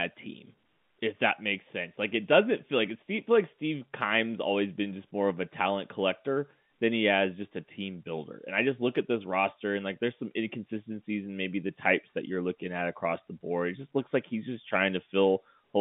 team, if that makes sense. Like it doesn't feel like it's Steve, like Steve Keim's always been just more of a talent collector than he has just a team builder. And I just look at this roster and like there's some inconsistencies and in maybe the types that you're looking at across the board. It just looks like he's just trying to fill